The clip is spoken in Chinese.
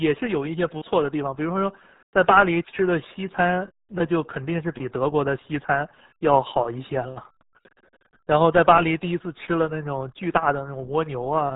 也是有一些不错的地方，比如说在巴黎吃的西餐，那就肯定是比德国的西餐要好一些了。然后在巴黎第一次吃了那种巨大的那种蜗牛啊